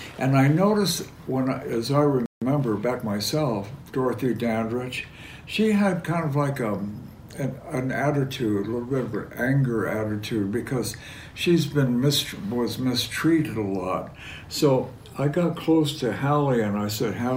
And I noticed when, as I remember back myself, Dorothy Dandridge, she had kind of like a an, an attitude, a little bit of an anger attitude, because she's been mis was mistreated a lot. So I got close to Halle and I said,